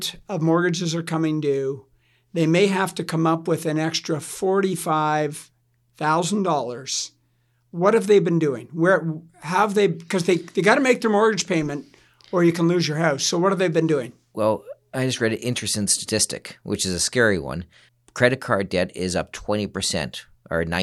of mortgages are coming due. They may have to come up with an extra 45 $1,000, what have they been doing? Where have they? Because they, they got to make their mortgage payment or you can lose your house. So, what have they been doing? Well, I just read an interesting statistic, which is a scary one. Credit card debt is up 20% or